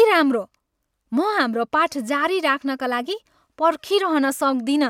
राम्रो! म हाम्रो पाठ जारी राख्नका लागि पर्खिरहन सक्दिनँ।